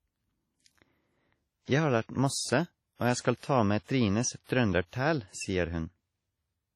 Jeg har lært masse, og jeg skal ta med Trines "trøndertæl" , sier hun.